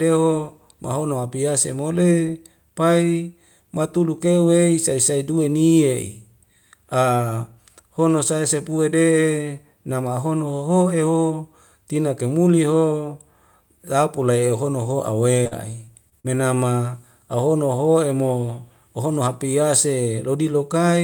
hedeo o mahono hapiase mole pai matuluk e wei sai sai duwe ni ye'i a hono sai sepua de namahono hoho e'o tina kaimuli ho lapu la yahono ho awea a'i. menama ahono ho'e mo ohono hapiase lodi lokai